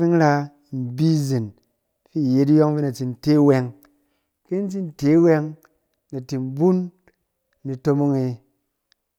fin in ra, in bi zen fi i yet iyɔng fi in da tsi te wɛng. Ki in tsi te wɛng, na tsi bun ni tomong e,